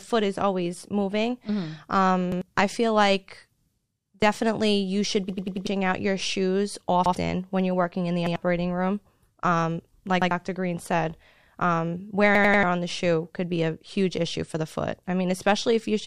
foot is always moving. Mm-hmm. Um, I feel like definitely you should be switching out your shoes often when you're working in the operating room. Um, like Dr. Green said, um, wear and tear on the shoe could be a huge issue for the foot. I mean, especially if you, sh-